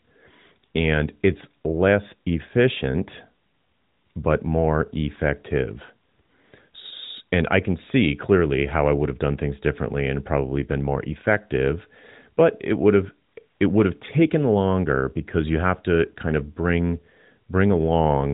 and it's less efficient but more effective. And I can see clearly how I would have done things differently and probably been more effective, but it would have it would have taken longer because you have to kind of bring bring along